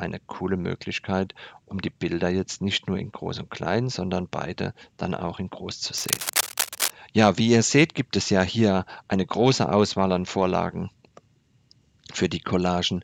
eine coole Möglichkeit, um die Bilder jetzt nicht nur in groß und klein, sondern beide dann auch in groß zu sehen. Ja, wie ihr seht, gibt es ja hier eine große Auswahl an Vorlagen für die Collagen.